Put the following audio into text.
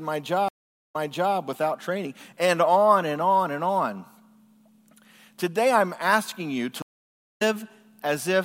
my job without training, and on and on and on. Today, I'm asking you to live as